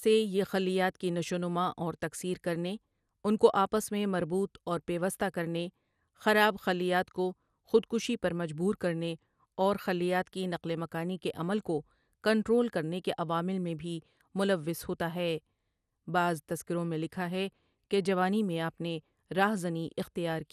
سے یہ خلیات کی نشونما اور تکثیر کرنے، انکو آپس میں مربوط اور پیوستہ کرنے، خراب خلیات کو خود کشی پر مجبور کرنے اور خلیات کی نـقل مکانی کے عمل کو کـنـٹـرول کرنے کے عوامل میں بھی ملوث ہوتا ہے بعض تذکروں میں لکھا ہے کہ جوانی میں آپ نے راہ زنی اختیار